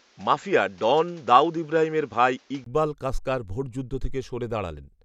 mafia don Dawood ইব্রাহিমের ভাই ইকবাল কাসকার ভোটযুদ্ধ থেকে সরে দাঁড়ালেন